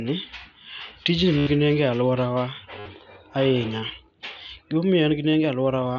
tijni ni gi nengo e aluorawa ahinya. Gima omiyo en gi nengo e aluorawa